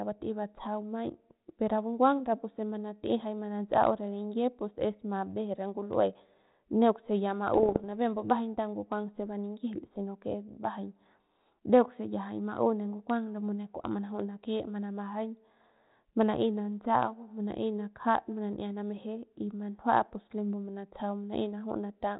rapu bat'ey batsajau maiñ pero rapu nguang se manat'ey manantsa'au ne ninyie pues es ma beje re ngul'ue neuk se ya ma'u nipep mbubajaiñ neuk se va ninyijil neuk se ya ma'u napu ne kua manaju'u manake manamajaiñ mana'ey natsa'au mana'ey nakjat mana'ia nameje y manjua pus lembu manatsajau mana'ey manaju'u nata'a